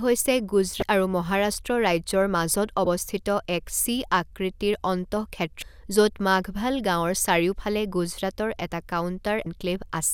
হৈছে গুজৰাট আৰু মহাৰাষ্ট্ৰ ৰাজ্যৰ মাজত অৱস্থিত এক চি আকৃতিৰ অন্তঃক্ষেত্ৰ য'ত মাঘভাল গাঁৱৰ চাৰিওফালে গুজৰাটৰ এটা কাউণ্টাৰ এনক্লেভ